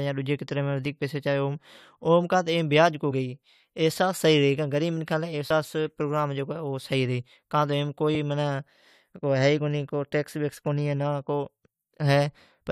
یا ودھیک پئسی اچاوی۔ تو کاں تو ایم بیاج کو گئی۔ غریب منکھاں لی احساس سھی رھی۔ ایم ھی ئی کونی ٹیکس بیکس ۔